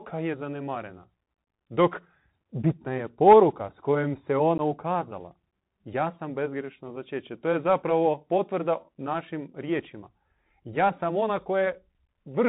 je zanemarena. Dok bitna je poruka s kojom se ona ukazala. Ja sam bezgrešno začeće. To je zapravo potvrda našim riječima. Ja sam ona koja